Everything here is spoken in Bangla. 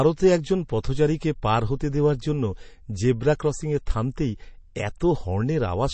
ভারতে একজন পথচারীকে পার হতে দেওয়ার জন্য জেব্রা ক্রসিংয়ে থামতেই এতো হর্নের আওয়াজ